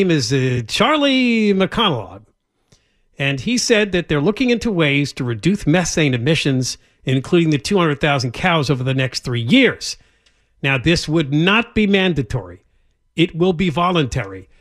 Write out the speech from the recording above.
is uh, Charlie McConnell. And he said that they're looking into ways to reduce methane emissions, including the 200,000 cows over the next three years. Now, this would not be mandatory, it will be voluntary.